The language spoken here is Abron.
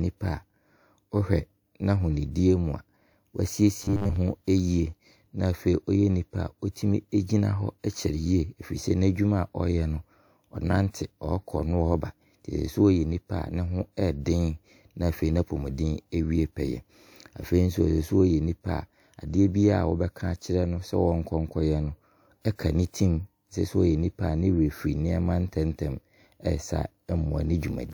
nipa a wo hwɛ n'ahonidie mu a, wɔasiesie ne ho yie. Na afei ɔyɛ nipa a ɔtumi gyina hɔ kyɛre yie. Ɛfiri sɛ n'adwuma a ɔyɛ no ɔnante, ɔkɔ na ɔba. Ɛnti ɛsɛ sɛ, ɔɔɛ nipa a ne ho ɛden na afei n'apɔmuden wie pɛyɛ. Afei nso ɛsɛ sɛ ɔɔɛ nipa a, adeɛ biara wo bɛka akyerɛ no sɛ ɔnkɔ nkɔ yɛ no ɛka ne tiri mu. Ɛnsɛ sɛ ɔyɛ nipa a ne werɛ firi nneɛma ntɛmtɛm, ɛyɛ saa ɛmmoa ne dwumadie.